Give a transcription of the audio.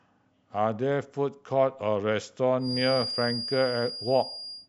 are there food court or restaurant near Frankel Walk